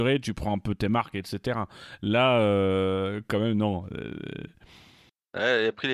tu prends un peu tes marques, etc. Là, quand même, non. il a pris les